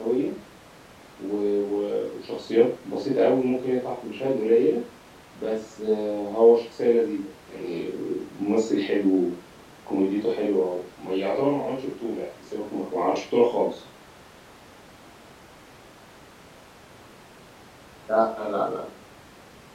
ثانوية و- و- وشخصيات بسيطة قوي ممكن يطلع في مشاهد قليلة بس آه، هو شخصية لذيذة يعني ممثل حلو كوميديته حلوة ما يعتبر ما عملش بطولة يعني سيبك ما ما عملش بطولة خالص لا لا لا